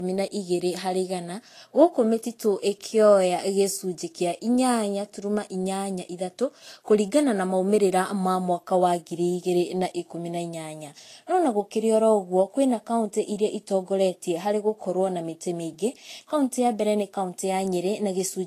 na igĩrĩ harĩ igana, gũkũ mĩtitũ ĩkĩoya gĩcunjĩ kĩa inyanya turuma inyanya ithatũ, kũringana na maũmĩrĩra ma mwaka wa ngiri igĩrĩ na ĩkũmi inyanya. No ona gũkĩrĩ oro ũguo kwĩna kaũntĩ irĩa itongoretie harĩ gũkorwo kwĩ na mĩtĩ mingĩ, kaũntĩ ya mbere nĩ kaũntĩ ya Nyerĩ na gĩcunjĩ